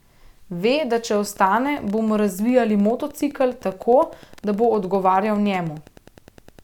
Ve, da če ostane, bomo razvijali motocikel, tako, da bo odgovarjal njemu.